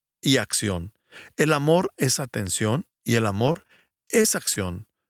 y acción. El amor es atención y el amor es acción.